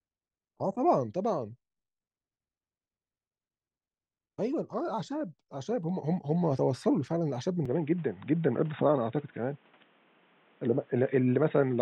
اه طبعا طبعا ايوه اه اعشاب اعشاب هم هم هم توصلوا فعلا الاعشاب من زمان جدا جدا قبل الفراعنه اعتقد كمان اللي اللي مثلا